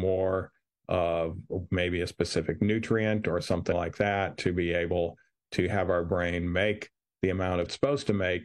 more of maybe a specific nutrient or something like that to be able to have our brain make the amount it's supposed to make